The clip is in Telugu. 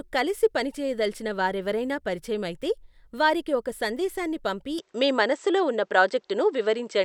కలిసి పనిచేయదలచిన వారెవరైనా పరిచయమైతే, వారికి ఒక సందేశాన్ని పంపి మీ మనస్సులో ఉన్న ప్రాజెక్టును వివరించండి.